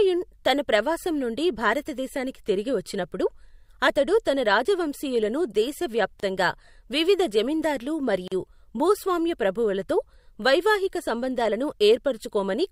తన ప్రవాసం నుండి భారతదేశానికి తిరిగి వచ్చినప్పుడు, అతడు తన రాజవంశీయులను దేశవ్యాప్తంగా వివిధ జమీందార్లు మరియు భూస్వామ్య ప్రభువులతో వైవాహిక సంబంధాలను ఏర్పరచుకోమని